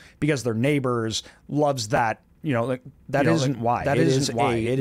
because their neighbors loves that. You know, like, that isn't why. It is a